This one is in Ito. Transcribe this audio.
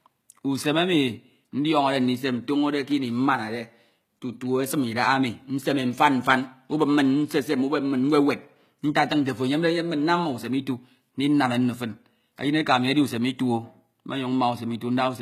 usem ndiọñode ndisem toñọde ke ini mmanade tutu esim idahsmi nsem e mfan mfan udeup min nsesem, ubup min nwewed Nte ofo eyemde yem min nnam ma usem ito ndñayuñ nnam nno fin eyin eka edi usem ito o ooo, menyun mma usem ito ndaha usem